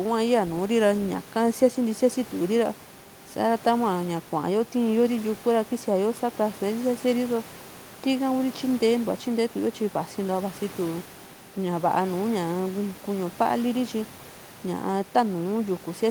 hua yaa nurira ñaka síasinti siasituri ra sa´ra tahua ña kuayó tiiyo ri yuku ra kisíayo sakasuyori siaseri so tika Kuri tyimtentua tyintee tuyo tyi vasintua vasitu ña vaa nuña´n kuñu pali ri tyi tanu so nu yuku